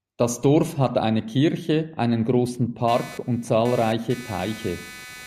Das Dorf hat eine Kirche, einen großen Park und zahlreiche Teiche.